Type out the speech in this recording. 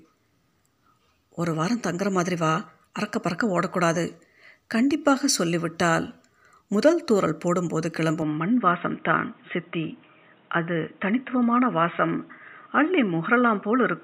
ஒரு வாரம் தங்குற மாதிரி வா அறக்க பறக்க ஓடக்கூடாது கண்டிப்பாக சொல்லிவிட்டால் முதல் தூரல் போடும்போது கிளம்பும் மண் வாசம்தான் சித்தி அது தனித்துவமான வாசம் அள்ளி முகரலாம் போல்